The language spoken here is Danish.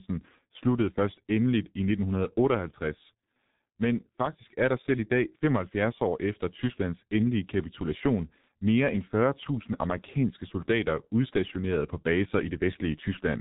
sluttede først endeligt i 1958. Men faktisk er der selv i dag, 75 år efter Tysklands endelige kapitulation, mere end 40.000 amerikanske soldater udstationeret på baser i det vestlige Tyskland,